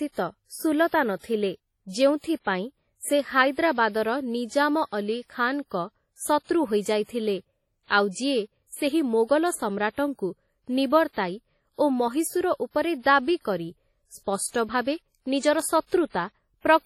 ସୁଲତାନ ଥିଲେ, ଯେଉଁଥିପାଇଁ ସେ ହାଇଦ୍ରାବାଦର ନିଜାମ ଅଲ୍ଲୀ ଖାନ୍‌ଙ୍କ ଶତ୍ରୁ ହୋଇଯାଇଥିଲେ, ଆଉ ଯିଏ ସେହି ମୋଗଲ ସମ୍ରାଟଙ୍କୁ ନିବର୍ତ୍ତାଇ ଓ ମହୀଶୂର ଉପରେ ଦାବି କରି ସ୍ପଷ୍ଟ ଭାବେ ନିଜର ଶତ୍ରୁତା